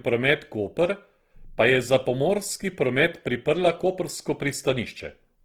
promet Koper pa je za pomorski promet priprla koprsko pristanišče.